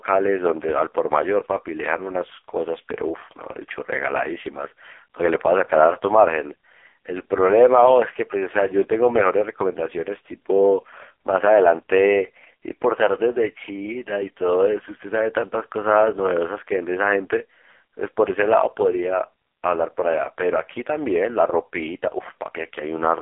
locales donde al por mayor, papi, le dejan unas cosas, pero uff, mejor dicho, regaladísimas, para que le pueda sacar harto margen. El problema, oh, es que, pues, o sea, yo tengo mejores recomendaciones, tipo, más adelante, importar desde China y todo eso. Usted sabe tantas cosas novedosas que vende esa gente. Entonces, por ese lado podría hablar por allá. Pero aquí también la ropita. Uf, papi, aquí hay una